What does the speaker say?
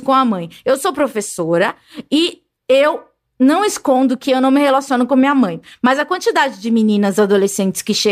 com a mãe, eu sou professora e eu não escondo que eu não me relaciono com minha mãe. Mas a quantidade de meninas adolescentes que chegam